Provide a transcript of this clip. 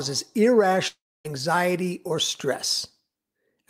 irrational anxiety or stress.